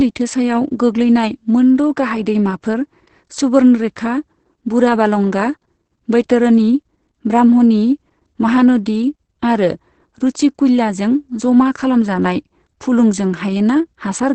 लैथोसायाव गोग्लैनाय मोनद' गाहाय दैमाफोर, सुबर्णरेखा, बुढाबालंगा, बैतरणी, ब्राह्मणी, महानदी आरो रुशिकुल्याजों जमा खालामजानाय फुलुंजों हायेना हासारगोनां।